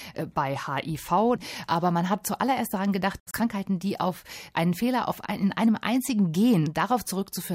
äh, bei HIV, aber man hat zuallererst daran gedacht, dass Krankheiten, die auf einen Fehler auf ein, in einem einem einzigen Gen darauf zurückzuführen